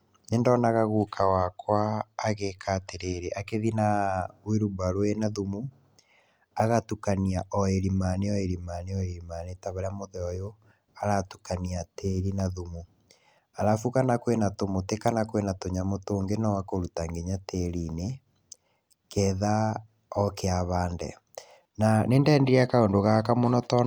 nĩndonaga gũka wakwa agĩka atĩrĩrĩ akĩthii na wheelbarrow ĩno na thumu, agatukania oĩrimani, oĩrimanĩ, oĩrimanĩ, ta harĩa mũthee ũyũ aratukania tĩei na thumu, arafu kana kwĩna tũmĩtĩ kana tũnyamũ tũngĩ nowakũruta nginya tĩrinĩ nĩgetha oke ahande, na nĩndedire kaũndũ gaka mũno tondũ